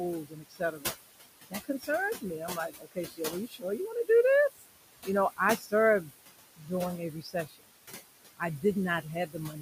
schools and et cetera that concerns me. I'm like, okay, Sheila, you sure you want to do this? You know, I served during a recession. I did not have the money